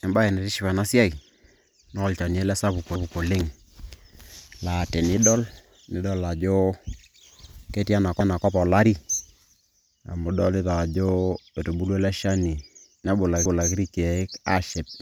Olchani ele sapuk oleng', laa tenidol nidol ajo ketii ena kop olari, amu etubulua ele shani nebulaki irkiek aashep